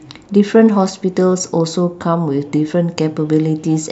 different hospitals also come with different capabilities